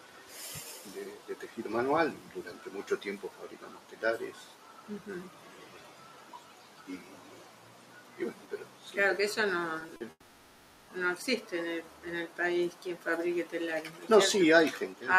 de, tejido manual. Durante mucho tiempo fabricamos telares. y, bueno, pero Claro que eso no, no existe en el, en el, país quien fabrique telares. No, sí, hay gente,